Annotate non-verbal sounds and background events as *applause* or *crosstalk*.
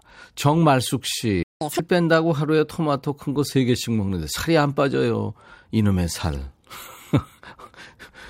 정말숙 씨, 살 뺀다고 하루에 토마토 큰 거 3개씩 먹는데 살이 안 빠져요. 이놈의 살. *laughs*